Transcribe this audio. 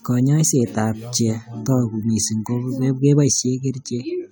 Konyoisetab che togu missing keboisie kerchek